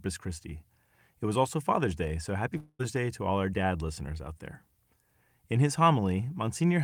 Christi. It was also Father's Day, so happy Father's Day to all our dad listeners out there. In his homily, Monsignor